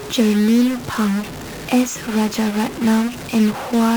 Jernnine Pang S Rajaratnam and Hua